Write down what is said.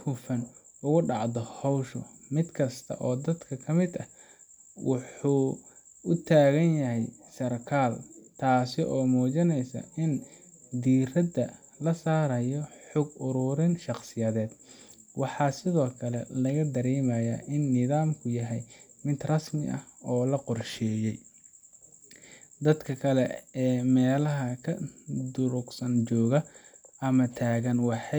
hufan ugu dhacdo howshu mid kasta oo dadka ka mid ah wuxuu u taagan sarkaal, taasoo muujinaysa in diiradda la saarayo xog ururin shaqsiyeed. Waxaa sidoo kale laga dareemayaa in nidaamku yahay mid rasmi ah oo la qorsheeyey, Dadka kale ee meelaha ka durugsan jooga ama taagan waxay